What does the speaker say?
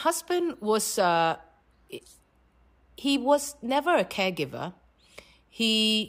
husband was. Uh, he was never a caregiver. He